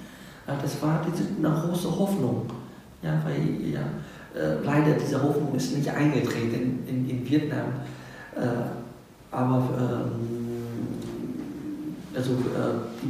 Ja, das war diese, eine große Hoffnung. Ja, weil, ja, äh, leider diese Hoffnung ist nicht eingetreten in, in, in Vietnam. Äh, aber ähm, also, äh,